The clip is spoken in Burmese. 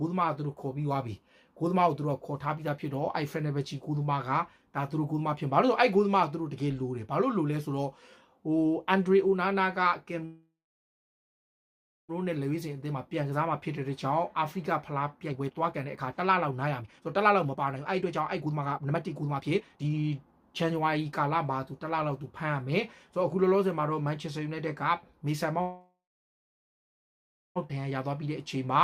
ိုးသမားကသူတို့ခေါ်ပြီးွားပြီဂိုးသမားကိုသူတို့ခေါ်ထားပြီးသားဖြစ်တော့အဲ့ Fenerbahce ဂိုးသမားကဒါသူတို့ဂိုးသမားဖြစ်ဘာလို့လဲအဲ့ဂိုးသမားကသူတို့တကယ်လိုတယ်ဘာလို့လိုလဲဆိုတော့ဟိုအန်ဒရီအိုနာနာကကင်မရွန်းနဲ့လေဝေးစင်အသင်းမှာပြန်ကစားမှာဖြစ်တဲ့ကြောင့်အာဖရိကဖလားပြိုင်ပွဲသွားကန်တဲ့အခါတလလောက်နားရမယ်ဆိုတော့တလလောက်မပါနိုင်ဘူးအဲ့အတွက်ကြောင့်အဲ့ဂိုးသမားကနံပါတ်1ဂိုးသမားဖြစ်ဒီဇန်နဝါရီကာလမှာသူတစ်လလောက်သူဖမ်းရမယ်ဆိုတော့အခုလောလောဆယ်မှာတော့ Manchester United ကမေဆန်မောက်ဒဏ်ရာရသွားပြီးတဲ့အချိန်မှာ